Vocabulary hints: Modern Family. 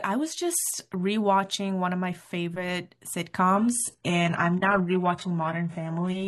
I was just rewatching one of my favorite sitcoms, and I'm now rewatching Modern Family,